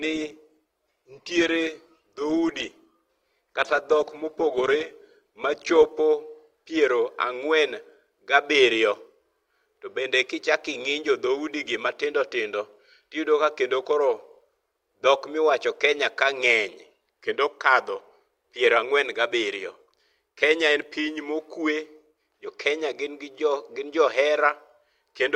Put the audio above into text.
ni nitiere dhoudi kata dhok mopogore machopo piero ang'wen gabiriyo. To bende kichak ing'injo dhoudigi matindo tindo, tiyudo ka kendo koro dhok miwacho Kenya ka ng'eny kendo okadho piero ang'wen gabiriyo. Kenya en piny mokwe, jo Kenya gin johera kendo